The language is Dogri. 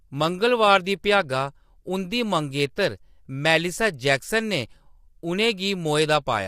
मंगलबार दी भ्यागा उंʼदी मंगेतर मेलिसा जैक्सन ने उʼनें गी मोए दा पाया।